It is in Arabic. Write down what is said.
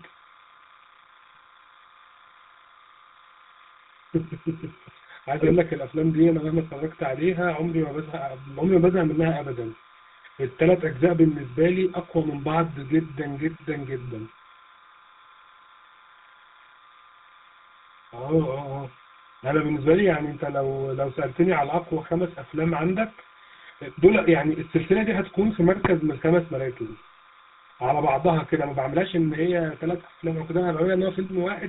عايز اقول لك الافلام دي انا مهما اتفرجت عليها عمري ما بزهق عمري ما بزهق منها ابدا الثلاث اجزاء بالنسبه لي اقوى من بعض جدا جدا جدا اه اه اه انا بالنسبه لي يعني انت لو لو سالتني على اقوى خمس افلام عندك دول يعني السلسله دي هتكون في مركز من الخمس مراكز على بعضها كده ما بعملهاش ان هي ثلاث افلام او كده انا بعملها ان هو فيلم واحد